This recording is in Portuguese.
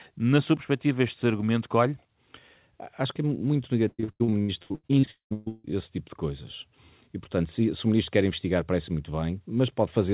Na sua perspectiva, este argumento colhe? Acho que é muito negativo que um ministro insinue esse tipo de coisas. E, portanto, se, se, o ministro quer investigar, parece muito bem, mas pode fazê-lo